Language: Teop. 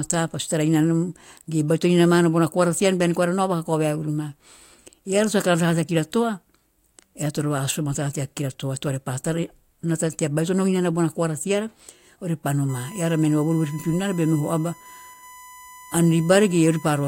mataa pasi tara inana nom vaan ge bvaitono inana bona koara tean bean koara nao vakakao vaevuru maa. Ean to saka nata hanom tea kikira toa ean toro vasusu vamata tea kikira toa eara toro vasusu mata tea kikira toa. Toa repa tara inana re nata tea baitono inana nom arara orepa eara tome vavorivori pino raara beo meoho aba aan ri bari ge pa rova rova